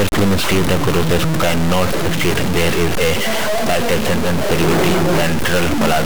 Queen Street crosses Cannon Street there is a pedestrian-priority "Central Plaza"